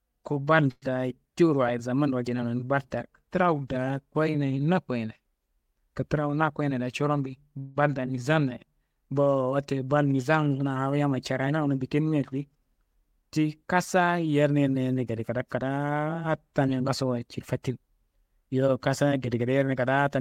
ku bal daayi jewuro ahirzamando waljina nonunu, bal taa kitrawu daa koyina ye na koyina ye, kitrawu na koyina daa curom be, bal daa nizam mayi. Bowo wote, bal nizamngu kuna awo yammayi carayinanuwa bikenimia di, ti kasa yerne yerne yerne yerne, gedegede kadaa. Tamia ngaaso wayi cirfati. Yowo kasaá gedegede yerne kadaa